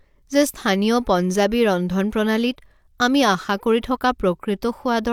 যে স্থানীয় পঞ্জাবী ৰন্ধনপ্ৰণালীত আমি আশা কৰি থকা প্ৰকৃত সোৱাদৰ